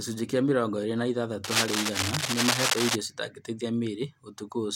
Gĩcunjĩ kĩa mĩrongo ĩĩrĩ na ithathatu harĩ igana nĩmahetwo irio citangĩteithia mwĩrĩ ũtukũ